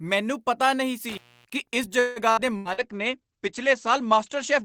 ਮੈਨੂੰ ਪਤਾ ਨਹੀਂ ਸੀ ਕਿ ਇਸ ਜਗ੍ਹਾ ਦੇ ਮਾਲਕ ਨੇ ਪਿਛਲੇ ਸਾਲ ਮਾਸਟਰ ਸ਼ੈੱਫ